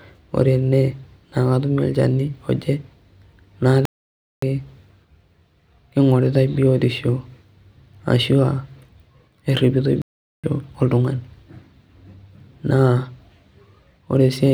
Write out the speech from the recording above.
oje na ingoritae biotisho oltungani na ore so